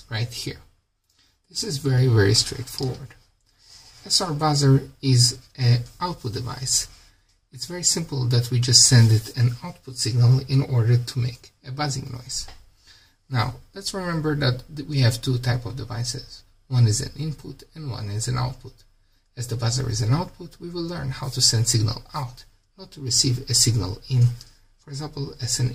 right here. This is very, very straightforward. SR buzzer is an output device. It's very simple that we just send it an output signal in order to make a buzzing noise. Now, let's remember that we have two type of devices. One is an input and one is an output. As the buzzer is an output, we will learn how to send signal out, not to receive a signal in, for example, as an